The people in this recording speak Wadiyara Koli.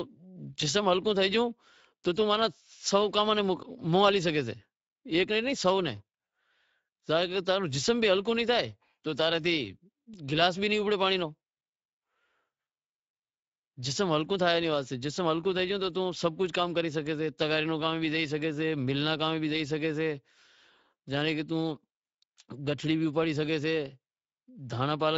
جسم ہلکو تھی گیو تو توں سو کاماں ناں مونہہ ہالی سگھیں تو، تاں رو جسم ہلکو نیں تھے تو تاں رے تھی گلاس بھی نیں اپڑے پانڑی رو، جسم ہلکو تھائے گیو تو توں سبھ کجھ کام کری سگھیں تو ای تغاری رو کام بھی کریں سگھویں تو ای مل را کام بھی تھئی سگھیں سے، زانڑے کہ توں گٹھڑی بھی اپاڑے سگھیں سے، دہانڑا پالک